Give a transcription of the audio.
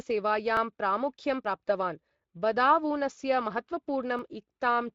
सेवायां प्रामुख्यं प्राप्तवान्, बदावूनस्य महत्त्वपूर्णं इक्तां